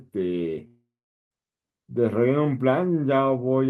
este, desarrollando un plan, ya voy